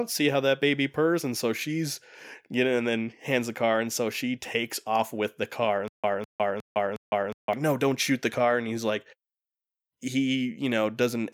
see how that baby purrs and so she's you know and then hands the car and so she takes off with the car and like no don't shoot the car and he's like he you know doesn't